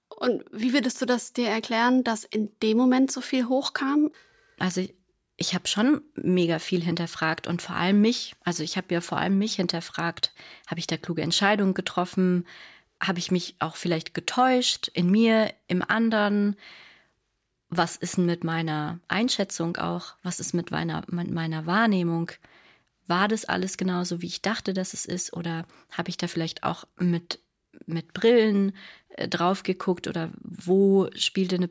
Und wie würdest du das dir erklären, dass in dem Moment so viel hochkam? Also ich, ich habe schon mega viel hinterfragt und vor allem mich, also ich habe ja vor allem mich hinterfragt. Habe ich da kluge Entscheidungen getroffen? Habe ich mich auch vielleicht getäuscht in mir, im anderen? Was ist denn mit meiner Einschätzung auch? Was ist mit meiner, mit meiner Wahrnehmung? war das alles genauso, wie ich dachte, dass es ist? Oder habe ich da vielleicht auch mit, mit Brillen äh, drauf geguckt? Oder wo spielte eine